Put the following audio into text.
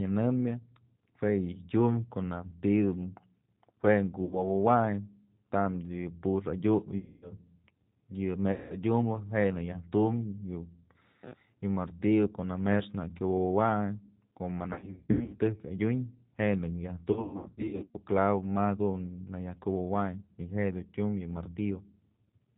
nyënëm jue yë tyum ko'o najk ti'i dum jue kuwopëwayn tamës yë pux adyu yë mëxë adyumbë je'e nak yajtumbyëyë martillo ko'o najk mëxë dun kuwopëwayn ko'o mënaj ji'im tyun tëjk adyun nëkë yaj tumbyë martillo ko'o clavo ma dun na yëjkuwobëwayn y je'e dun tyum yë martillo.